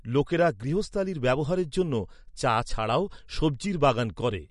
লোকেরা গৃহস্থালির ব্যবহারের জন্য, চা ছাড়াও, সবজির বাগান করে।